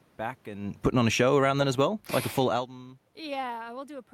back and putting on a show around then as well? Like a full album? Yeah, I will do a